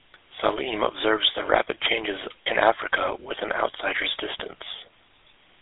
Salim observes the rapid changes in Africa with an outsider's distance.